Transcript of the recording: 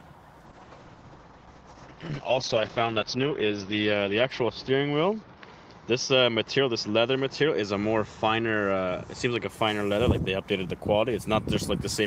also, I found that's new is the uh, the actual steering wheel. This uh, material, this leather material, is a more finer. Uh, it seems like a finer leather. Like they updated the quality. It's not just like the same